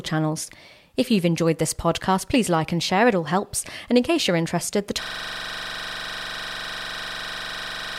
channels. If you've enjoyed this podcast, please like and share, it all helps. And in case you're interested, the title